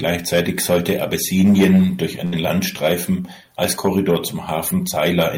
Gleichzeitig sollte Abessinien durch einen Landstreifen als Korridor zum Hafen Zeila